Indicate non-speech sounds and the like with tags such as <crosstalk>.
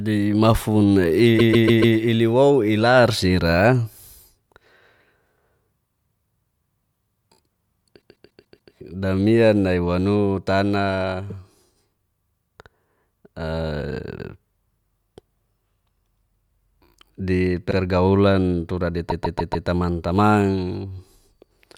Jadi ma'fun ili-iliwou ilarsi ira, <hesitation> danmian nai wanu tana <hesitation> di pergaulan tura ditaman-tamang